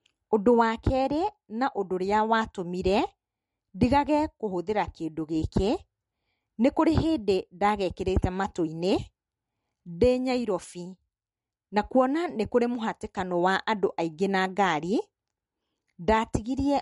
Ũndũ wa kerĩ na ũndũ ũrĩa watũmire ndigage kũhũthĩra kĩndũ gĩkĩ, nĩkũrĩ hĩndĩ ndagekĩrĩte matũ-inĩ ndĩ Nyairobi, na kuona nĩ kũrĩ mũhatĩkano wa andũ aingĩ na ngari ndatigirie